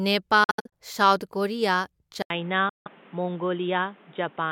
Nepal, South Korea, China, Mongolia, Japan.